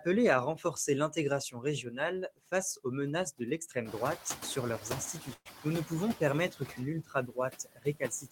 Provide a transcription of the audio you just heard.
appelé à renforcer l'intégration régionale face aux menaces de l'extrême droite sur leurs institutions. Nous ne pouvons permettre qu'une ultra-droite récalcitrante